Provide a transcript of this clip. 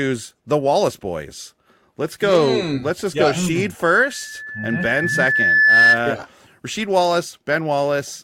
choose the Wallace boys. Let's go. Mm. Let's just yeah. go. Sheed first and mm-hmm. Ben mm-hmm. second. Uh, yeah. Rasheed Wallace, Ben Wallace.